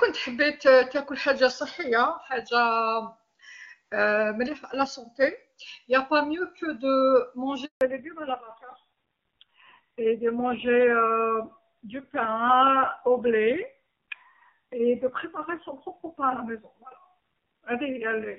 كنت حبيت تاكل حاجة صحية حاجة مليحة للصحة، هيا من الأفضل أكل الخضار على البخار ، و أكل الخبز ضروري و إعداد الكل في المنزل، هذه هيا